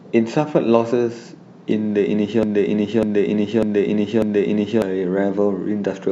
IT suffered losses in the initial A rival industrial